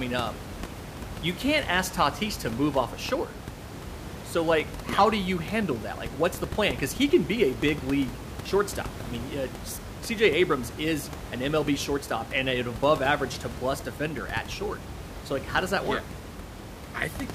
up, you can't ask Tatis to move off a short. So like, yeah. how do you handle that? Like, what's the plan? Because he can be a big league shortstop. I mean, uh, CJ Abrams is an MLB shortstop and an above average to plus defender at short. So, like, how does that work? Yeah. I think